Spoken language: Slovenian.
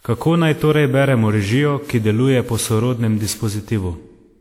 Kako naj torej beremo režijo, ki deluje po sorodnem dispozitivu?